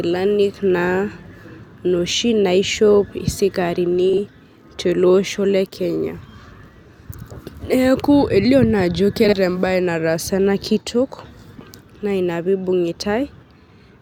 inkilani na inoshi naishop isikarini tele osho le kenya, niaku elio na ajo keta embae natasa ena kitok na ina pibungitae,